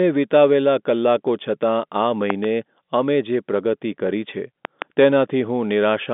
વિતાવેલા કલાકો છતાં આ મહિને અમે જે પ્રગતિ કરી છે તેનાથી હું નિરાશાનો